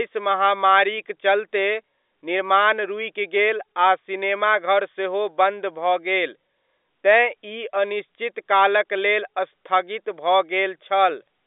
महामारीक चलते निर्माण रुकि गेल आ सिनेमाघर सेहो बन्द भऽ गेल तेँ ई अनिश्चित कालक लेल स्थगित भऽ गेल छल।